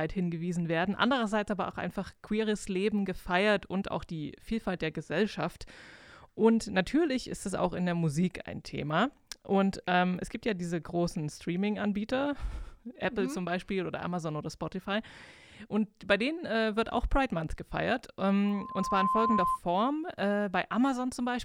hingewiesen werden, andererseits aber auch einfach queeres Leben gefeiert und auch die Vielfalt der Gesellschaft. Und natürlich ist es auch in der Musik ein Thema. Und ähm, es gibt ja diese großen Streaming-Anbieter, Apple mhm. zum Beispiel oder Amazon oder Spotify. Und bei denen äh, wird auch Pride Month gefeiert. Ähm, und zwar in folgender Form. Äh, bei Amazon zum Beispiel